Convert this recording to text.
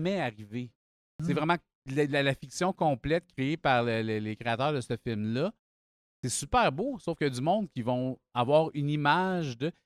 arrivé. C'est mmh. vraiment la, fiction complète créée par les créateurs de ce film-là. C'est super beau, sauf qu'il y a du monde qui vont avoir une image de.